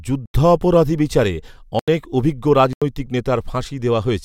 যুদ্ধঅপরাধী বিচারে অনেক অভিজ্ঞ রাজনৈতিক নেতার ফাঁসি দেওয়া হয়েছে